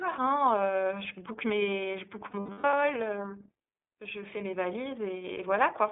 pars, hein, euh, je book mes, je book mon vol, euh, je fais mes valises, et, et voilà quoi.